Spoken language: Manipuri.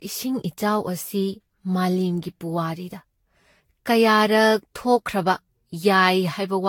ꯏꯁꯤꯡ ꯏꯆꯥꯎ ꯑꯁꯤ ꯃꯥꯂꯦꯝꯒꯤ ꯄꯨꯋꯥꯔꯤꯗ ꯀꯌꯥꯔꯛ ꯊꯣꯛꯈ꯭ꯔꯕ ꯌꯥꯏ ꯍꯥꯏꯕ